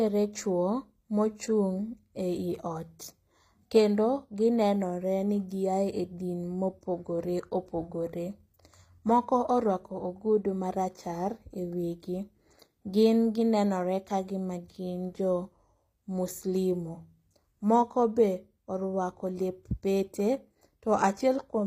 chuo mochung' ei ot, kendo ginenore ni giae e din mopogore opogore. Moko orwako ogudu marachar e wigi, gin ginenore ka gima gin jo Muslimu. Moko be orwako lep pete, to achiel kuom